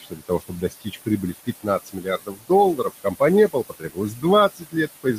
что для того, чтобы достичь прибыли в 15 миллиардов долларов, компания Apple потребовалось 20 лет, Facebook Facebook